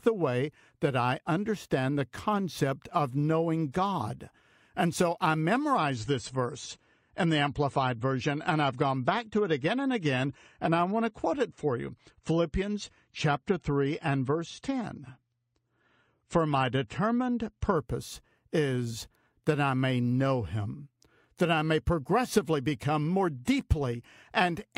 the way that I understand the concept of knowing God. And so I memorized this verse in the amplified version and I've gone back to it again and again and I want to quote it for you. Philippians chapter 3 and verse 10. For my determined purpose is that I may know him, that I may progressively become more deeply and